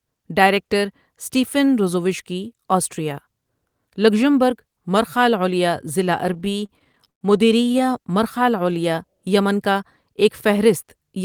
، director Stefan Ruzowitzky Austria, Luxembourg مرخہ العلیا ضلع عربی مديرية مرخة العليا یمن کا ایک فہرست